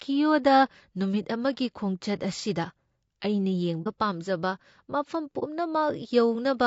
ꯇꯣꯀꯤꯑꯣꯗ ꯅꯨꯃꯤꯠ ꯑꯃꯒꯤ ꯈꯣꯡꯆꯠ ꯑꯁꯤꯗ ꯑꯩꯅ ꯌꯦꯡꯕ ꯄꯥꯝꯖꯕ ꯃꯐꯝ ꯄꯨꯝꯅꯃꯛ ꯌꯧꯅꯕ